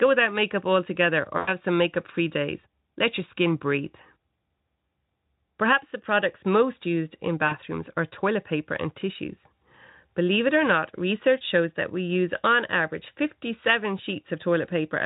go without makeup altogether or have some makeup free days. Let your skin breathe. Perhaps the products most used in bathrooms are toilet paper and tissues. Believe it or not, research shows that we use on average 57 sheets of toilet paper